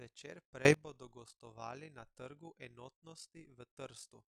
Večer prej bodo gostovali na Trgu enotnosti v Trstu.